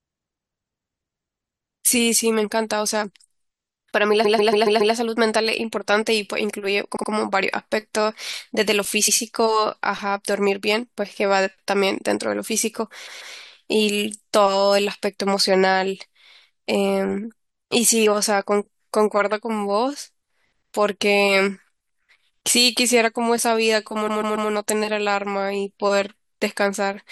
Sí, sí, me encanta. O sea, para mí la salud mental es importante y pues incluye como varios aspectos, desde lo físico, ajá, dormir bien, pues que va de- también dentro de lo físico, y todo el aspecto emocional. Em, y sí, o sea, con- concuerdo con vos, porque sí quisiera como esa vida, como no tener alarma y poder descansar,